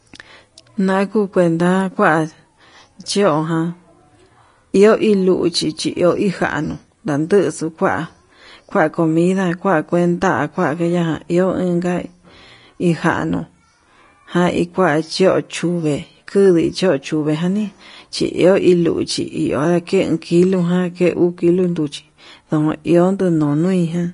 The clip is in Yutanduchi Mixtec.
Naku kuenta kua chion jan iho hi luchi chi iho kijanuu, ndanduxu kua comida kua kuenta kua keya iho kuanta hijanu kua iho chuve'e kudi cho chuve janii chi iho hi luchi iho ken, kilo jan ke uu kilo nruchi do ion tunu nuijan